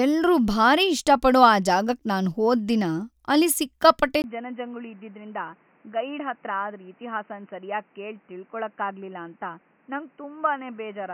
ಎಲ್ರೂ ಭಾರೀ ಇಷ್ಟಪಡೋ ಆ ಜಾಗಕ್‌ ನಾನ್‌ ಹೋದ್‌ ದಿನ ಅಲ್ಲಿ ಸಿಕ್ಕಾಪಟ್ಟೆ ಜನಜಂಗುಳಿ ಇದ್ದಿದ್ರಿಂದ ಗೈಡ್‌ ಹತ್ರ ಅದ್ರ ಇತಿಹಾಸನ ಸರ್ಯಾಗ್ ಕೇಳ್‌ ತಿಳ್ಕೊಳಕ್ಕಾಗ್ಲಿಲ್ಲ ಅಂತ ನಂಗ್ ತುಂಬಾನೇ ಬೇಜಾರಾಯ್ತು.